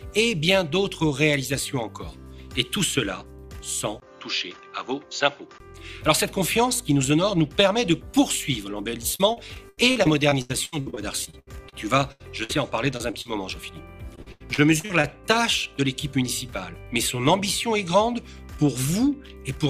et bien d'autres réalisations encore. Et tout cela sans toucher à vos impôts. Alors cette confiance qui nous honore nous permet de poursuivre l'embellissement et la modernisation de Bois d'Arcy. Et tu vas, je sais, en parler dans un petit moment, Jean-Philippe. Je mesure la tâche de l'équipe municipale, mais son ambition est grande pour vous et pour